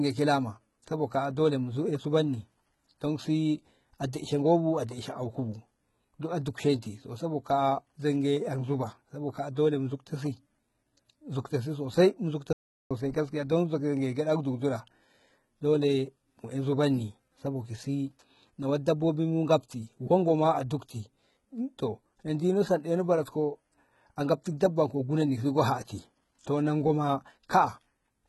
kilama sabo ka'a dole mu ai zubanni dan si adaishe ngo bu a daishe aukubu duk a duktensi to sabo ka'a zonge ƴai zuba sabo ka'a dole mu zukte si zukte si sosai zukte si sosai iin zukta sosai gaskiya dan zonge gaɗa dudura dole mu ai zubanni sabo ki si na wak dabbobin mu gabti ko ngo ma a dukti to na duni sanɗeno banat ko a gabti dabbanko gunenni zugo hati ko na ngo ma ka'a